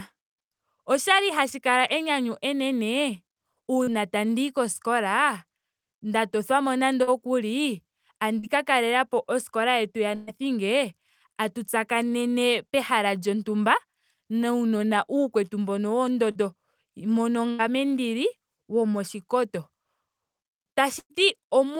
Okwali hashi kala enyanyu enene uuna tandiyi koskola nda tothwamo nando ookuli tandi ka kalelapo oskola yetu ya onathinge. tatu tsakanene pehala lyontumba nuunona uukwetu mbono wondondo moka ngame ndili womoshikoto. Tashiti